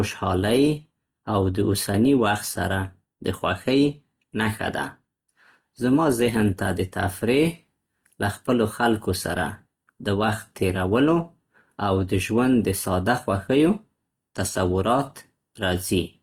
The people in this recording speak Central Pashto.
خوشحالۍ او د اوسني وخت سره د خوښۍ نښه ده. زما ذهن ته د تفریح، له خپلو خلکو سره د وخت تېرولو او د ژوند د ساده خوښیو تصورات راځي.